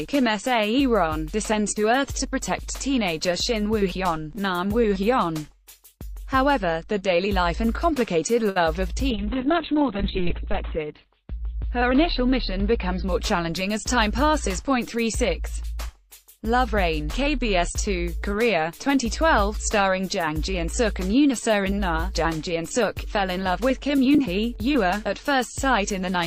Kim Sae Ron descends to Earth to protect teenager Shin Woo Hyun, Nam Woo Hyun. However, the daily life and complicated love of teens is much more than she expected. Her initial mission becomes more challenging as time passes. 36. Love Rain, KBS2, Korea, 2012, starring Jang Keun-suk and Yoona Serin Na. Jang Keun-suk fell in love with Kim Yoon-hee, Yoona, at first sight in the